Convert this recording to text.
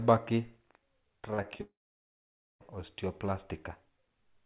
tenebaki tracheobronchopathia osteoplastica?